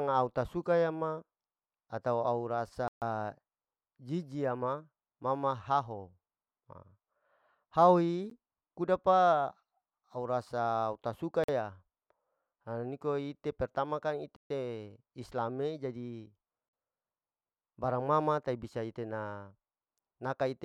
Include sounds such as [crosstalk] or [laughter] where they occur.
au ta suka ya ma atau au rasa jiji ama, mama haho, [hesitation] haho ii ku dapa au rasa au ta suka ya, niko ite pertama kan ite islame, jadi barang mama tai bisa ite na,